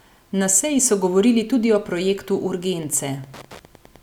Na seji so govorili tudi o projektu urgence.